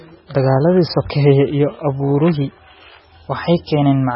Dagaalladii sokeeye iyo abaaruhu waxay keeneen